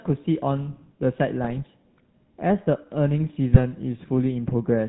could sit on the sidelines as the earnings season is fully in progress